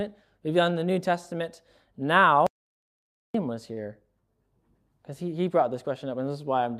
We've done the New Testament. Now, Liam was here because he, he brought this question up, and this is why I'm